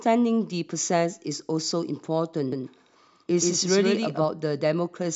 understanding the process is also important is is really about the democracy